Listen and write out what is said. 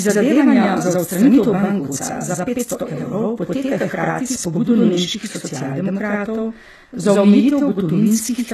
Prizadevanja za odstranitev bankovca za petsto evrov potekajo hkrati s pobudo nemških socialdemokratov za omejitev gotovinskih